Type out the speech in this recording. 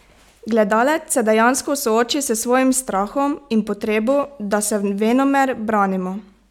Gledalec se dejansko sooči s svojim strahom in potrebo, da se venomer branimo.